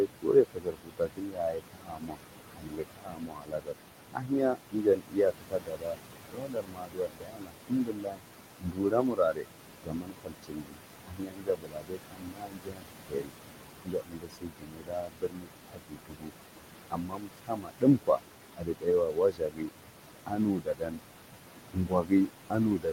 doule ka dir putachin ya aye ka a mo ka neghi ka a mo uladar a henya ijani iya tika dada wanyatar ma aduway daye allahamdullah, dura mur are zaman palehindi ahennye ija bulade kanmah jayam tekeri iya umdu silumoi dako brine avi dugu, amma chai ma thum know aɗi thuwa yazthaghii anu ɗaɗan, ngoghi anu dadan